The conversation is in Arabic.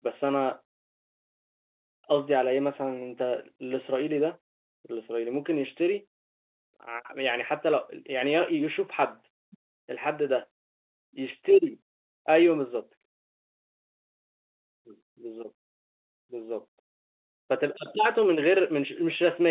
بس انا قصدي على ايه مثلا انت الاسرائيلي ده الاسرائيلي ممكن يشتري ع- يعني حتى لو يعني ي- يشوف حد الحد ده يشتري ايوه بالظبط بالظبط بالظبط فتبقى بتاعته من غير من مش رسميا